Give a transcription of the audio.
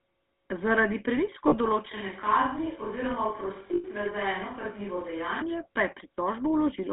Zaradi prenizko določene kazni oziroma oprostitve za eno kaznivo dejanje pa je pritožbo vložilo